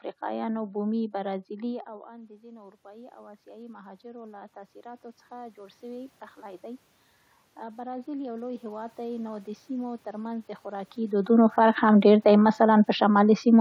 افریقایانو، بومي برازیلي او آن د ځينو اروپايي او آسیایي مهاجرو له تاثیراتو څخه جوړ سوي پخلي دي. برازیل یو لوی هېواد دی، نو د سیمو تر منځ د خوراکي دودونو فرق هم ډېر دی. مثلاً: په شمالي سیمو